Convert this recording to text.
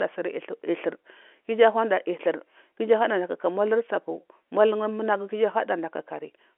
suri iyi tur ka iju awanda iyitur. Ku iju ahadar inda kaka mul sapu mul ngu manage ku iju ahadarin da